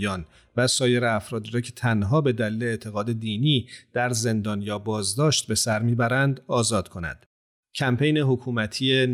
و سایر افرادی را که تنها به دلیل اعتقاد دینی در زندان یا بازداشت به سر میبرند آزاد کند. کمپین حکومتی